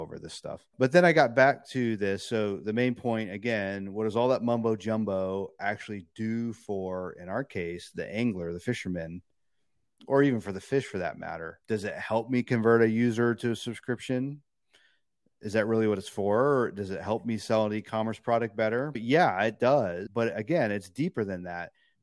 over this stuff. But then I got back to this. So the main point again, what does all that mumbo jumbo actually do for, in our case, the angler, the fisherman, or even for the fish for that matter? Does it help me convert a user to a subscription? Is that really what it's for? Or does it help me sell an e-commerce product better? But yeah, it does. But again, it's deeper than that.